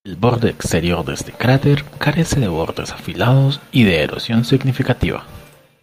El borde exterior de este cráter carece de bordes afilados y de erosión significativa.